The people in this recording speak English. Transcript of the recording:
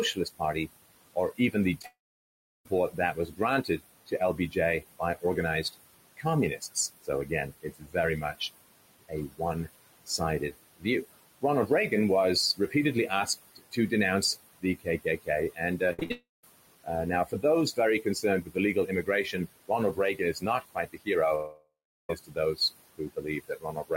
Socialist Party, or even the support that was granted to LBJ by organized communists. So, again, it's very much a one sided view. Ronald Reagan was repeatedly asked to denounce the KKK, and uh, he did Uh, now, for those very concerned with illegal immigration, Ronald Reagan is not quite the hero is to those who believe that Ronald Reagan,